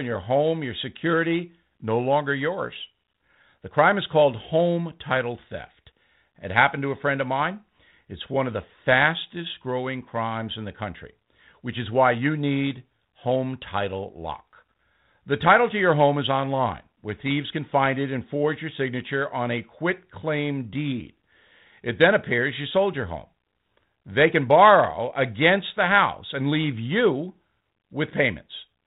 and your home, your security, no longer yours. The crime is called home title theft. It happened to a friend of mine. It's one of the fastest growing crimes in the country, which is why you need Home Title Lock. The title to your home is online where thieves can find it and forge your signature on a quit claim deed. It then appears you sold your home. They can borrow against the house and leave you with payments.